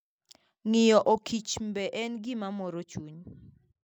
Ng'iyo okichmbe en gima moro chuny.